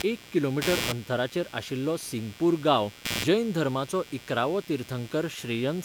एक किलोमीटर अंतराचेर आशिल्लो सिंगपूर गांव जैन धर्माचो इकरावो तीर्थंकर श्रेयंसनथ